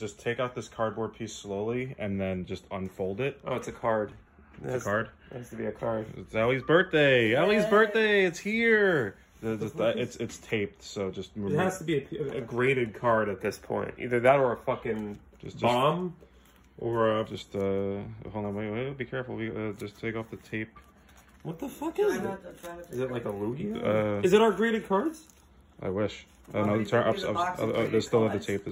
just take out this cardboard piece slowly and then just unfold it. Oh, it's a card. It's a card. It has to be a card. It's Ellie's birthday. Yay! Ellie's birthday. It's here. It's, it's, it's taped, so just remove. It has to be a, a, graded card at this point. Either that or a fucking just, just bomb. Or uh, just uh, hold on, wait, wait, be careful. We, uh, just take off the tape. What the fuck is it? Is it like a loogie? Uh, is it our graded cards? I wish. Oh, no, turn, there's still other tape. There's